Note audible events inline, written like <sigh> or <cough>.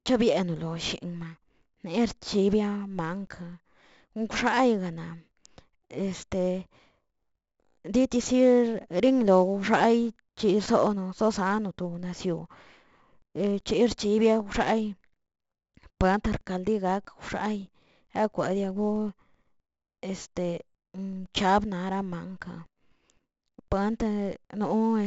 chobiena lollimma ner chibiamanka gwxayigama <hesitation> ditisirilo xay chisono sosano to nación <hesitation> cherchibiaxay kantier parkaldigak wxe rakwayi go este chabnaramank, pant no